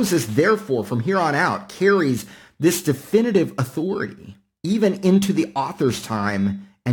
Moses, therefore, from here on out, carries this definitive authority even into the author's time and